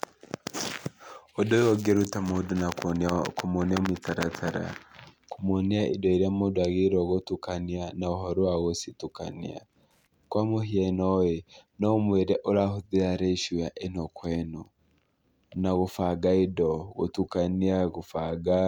Ũndũ ũyũ ũngĩruta mũndũ na kũmuonia mũtaratara, kũmuonia indo iria mũndũ agĩrĩirwo gũtukania na ũhoro wa gũcitukania. Kwa mũhiano ĩ, no ũmũĩre ũrahũthĩra ratio ĩno kwa ĩno, na gũbanga indo, gũtukania, gũbanga